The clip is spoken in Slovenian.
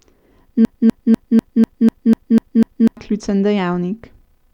ključen dejavnik?